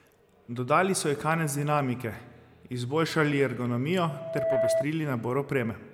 Dodali so ji kanec dinamike, izboljšali ergonomijo ter popestrili nabor opreme.